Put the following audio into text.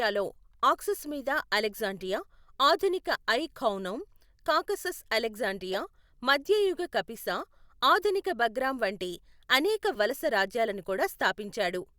Access మీద Alexandria, ఆధునిక Ai Khanoum, Caucasus Alexandria, మధ్యయుగ కపిసా, ఆధునిక బగ్రామ్, వంటి అనేక వలస రాజ్యాలను కూడా స్థాపించాడు.